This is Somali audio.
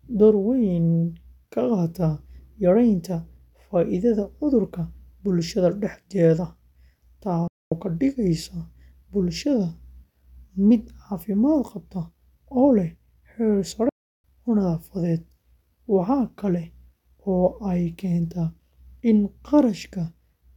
door weyn ka qaataa yareynta faafidda cudurka bulshada dhexdeeda, taasoo ka dhigaysa bulshada mid caafimaad qabta oo leh heer sare oo nadaafadeed. Waxa kale oo ay keentaa in kharashka